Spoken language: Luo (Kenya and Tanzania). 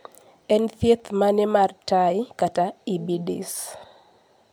en thieth mane mar Tay kata IBIDIS?